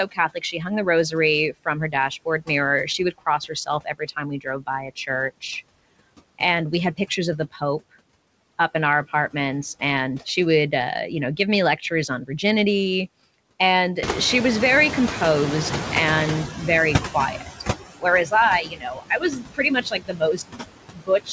Catholic, she hung the rosary from her dashboard mirror. She would cross herself every time we drove by a church. And we had pictures of the Pope up in our apartments. And she would, uh, you know, give me lectures on virginity. And she was very composed and very quiet. Whereas I, you know, I was pretty much like the most butch